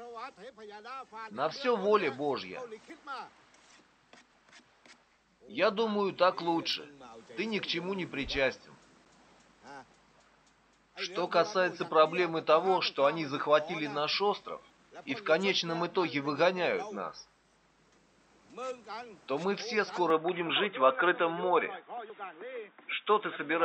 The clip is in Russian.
На все воле Божья. Я думаю, так лучше. Ты ни к чему не причастен. Что касается проблемы того, что они захватили наш остров и в конечном итоге выгоняют нас, то мы все скоро будем жить в открытом море. Что ты собираешься